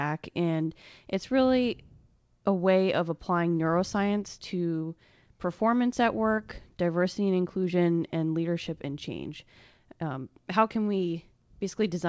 back, and it's really a way of applying neuroscience to performance at work, diversity and inclusion, and leadership and change. Um, how can we basically design